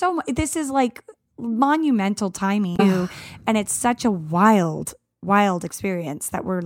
so much. This is like monumental timing Ugh. and it's such a wild, wild experience that we're